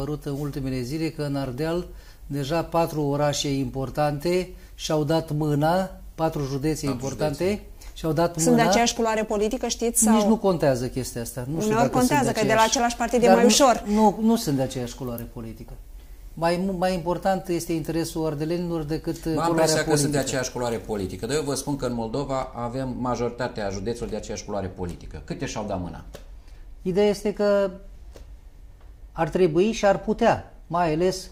apărut în ultimele zile că în Ardeal deja patru orașe importante și-au dat mâna, patru județe patru importante, județe și-au dat mâna. Sunt de aceeași culoare politică, știți? Sau... Nici nu contează chestia asta. Nu știu Uneori dacă contează, sunt de aceeași, că de la același partid e mai ușor. Nu, nu sunt de aceeași culoare politică mai, mai important este interesul ardelenilor decât uh, M-am culoarea politică. că sunt de aceeași culoare politică, dar eu vă spun că în Moldova avem majoritatea județelor de aceeași culoare politică. Câte și-au dat mâna? Ideea este că ar trebui și ar putea, mai ales